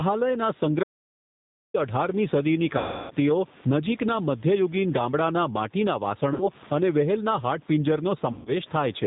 સંગ્રહાલયના સંગ્રહમાં અઢારમી સદીની કલાકૃતિઓ, નજીકના મધ્યયુગીન ગામડાના માટીના વાસણો અને વ્હેલના હાડપિંજરનો સમાવેશ થાય છે.